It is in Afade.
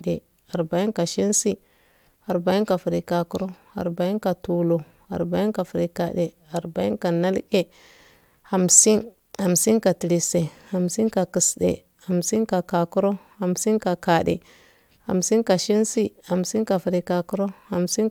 arbainkashens arbainka grigokuro arbainka tulur arbainka girgade arbainka arbainka nalge hamsin hamsinkalise hamsinkakisde hamsinka gakurokagade hamsinka shens hamsinka grigokuro hamsinka